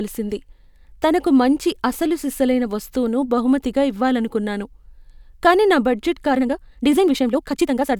ఉండవలసింది, తనకు మంచి అసలుసిసలైన వస్తువును బహుమతిగా ఇవ్వాలనుకున్నాను. కానీ నా బడ్జెట్ కారణంగా డిజైన్ విషయంలో ఖచ్చితంగా